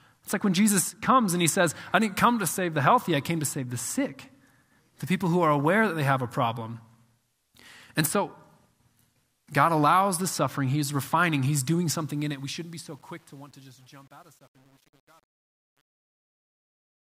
It's like when Jesus comes and he says, "I didn't come to save the healthy, I came to save the sick." The people who are aware that they have a problem. And so God allows the suffering. He's refining, He's doing something in it. We shouldn't be so quick to want to just jump out of suffering, but we should go, God, are you forming something in me right